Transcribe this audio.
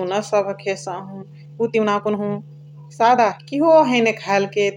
तिउना सभ खेसहु । उवा तिउनवा कुनुहु सदा किही हैने घल के